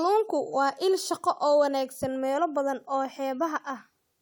Kalluunku waa il shaqo oo wanaagsan meelo badan oo xeebaha ah.